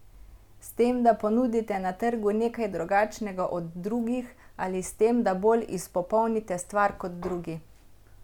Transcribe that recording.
S tem, da ponudite na trgu nekaj drugačnega od drugih, ali s tem, da bolj izpopolnite stvar kot drugi?